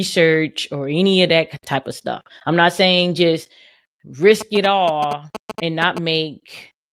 research or any of that type of stuff i'm not saying just risk it all and not make